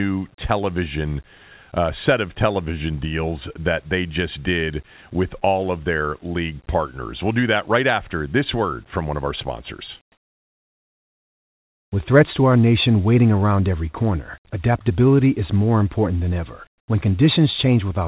new television uh, set of television deals that they just did with all of their league partners. We'll do that right after this word from one of our sponsors. With threats to our nation waiting around every corner, adaptability is more important than ever. When conditions change without